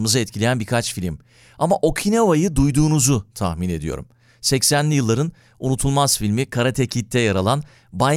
etkileyen birkaç film. Ama Okinawa'yı duyduğunuzu tahmin ediyorum. 80'li yılların unutulmaz filmi Karate Kid'de yer alan Bay